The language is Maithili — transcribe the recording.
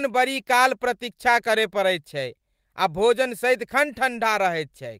बड़ी काल प्रतीक्षा करय पड़ैत छै आ भोजन सदिखन ठण्डा रहैत छैक।